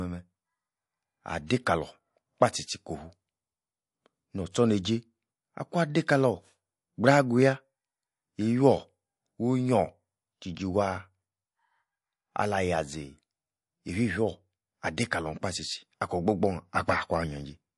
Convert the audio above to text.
meh-meh adei kalor kpah tchi tchi kofu nor-tchorneijei, ah-kuan deikalor, gbraah agu-yah, iwoir, o-h-nyior tchi-tchi waaah alah yah-zi ififior adei-kalorn-kpaah tchi-tchi ako'h gbogbohn, agbaah kwa-injajei